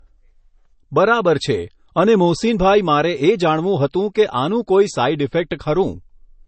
બરાબર છે અને મોહસીનભાઈ મારે એ જાણવું હતું કે આનું કોઈ સાઇડઇફેક્ટ ખરું